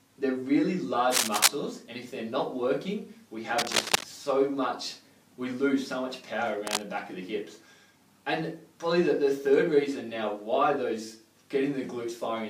They're really large muscles, and if they're not working, we have just so much we lose so much power around the back of the hips. And probably the, the third reason now why those getting the glutes firing